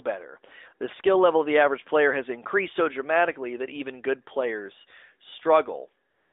better. The skill level of the average player has increased so dramatically that even good players struggle